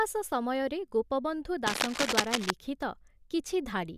ସମୟରେ ଗୋପବନ୍ଧୁ ଦାସଙ୍କ ଦ୍ୱାରା ଲିଖିତ କିଛି ଧାଡ଼ି